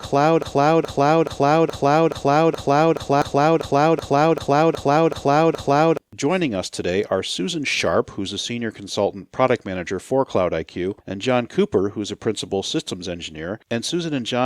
Cloud Joining us today are Susan Sharpe, who's a senior consultant product manager for Cloud IQ, and John Cooper, who's a principal systems engineer. And Susan and John,